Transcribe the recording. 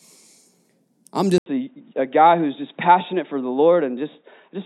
I'm just a, a guy who's just passionate for the Lord and just, just